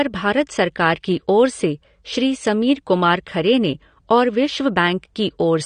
पर भारत सरकार की ओर से श्री समीर कुमार खरे ने और विश्व बैंक की ओर